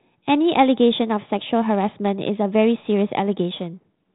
any allegation of sexual harassment is a very serious allegation